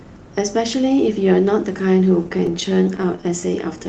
especially if you're not the kind who can churn out essay after